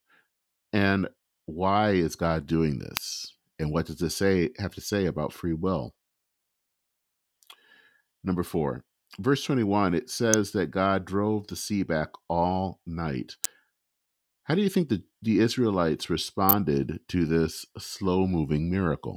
And why is God doing this? And what does this say have to say about free will? Number four, verse 21, it says that God drove the sea back all night how do you think the the Israelites responded to this slow moving miracle?